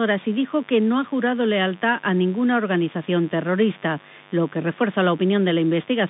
horas y dijo que no ha jurado lealtad a ninguna organización terrorista, lo que refuerza la opinión de la investigación